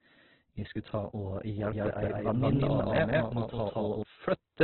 Jeg skulle ta og hjelpe ei venninne av meg med å ta og flytte.